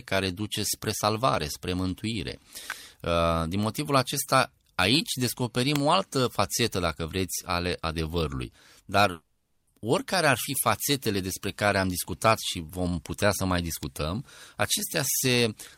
care duce spre salvare, spre mântuire. Uh, din motivul acesta, aici descoperim o altă fațetă, dacă vreți, ale adevărului. Dar oricare ar fi fațetele despre care am discutat și vom putea să mai discutăm, acestea se